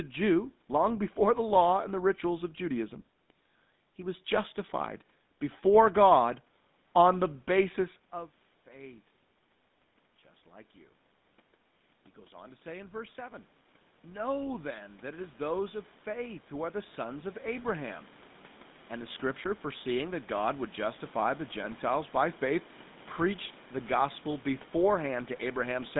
Jew, long before the law and the rituals of Judaism, he was justified before God on the basis of faith, just like you. He goes on to say in verse 7 Know then that it is those of faith who are the sons of Abraham. And the scripture, foreseeing that God would justify the Gentiles by faith, preached the gospel beforehand to Abraham,